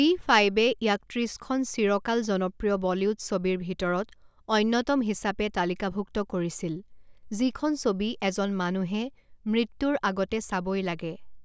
ফাইভে ইয়াক ত্ৰিশখন চিৰকাল জনপ্ৰিয় বলীউড ছবিৰ ভিতৰত অন্যতম হিচাপে তালিকাভুক্ত কৰিছিল যিখন ছবি এজন মানুহে মৃত্যুৰ আগতে চাবই লাগে।